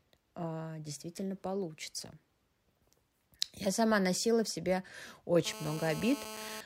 а, действительно получится. Я сама носила в себе очень много обид.